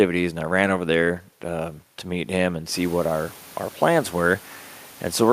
and I ran over there uh, to meet him and see what our our plans were. And so we're